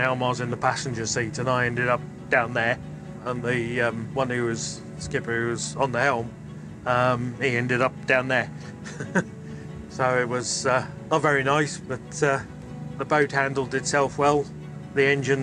helm. I was in the passenger seat, and I ended up down there. And the um, one who was skipper who was on the helm, um, he ended up down there. so it was uh, not very nice, but uh, the boat handled itself well. The engines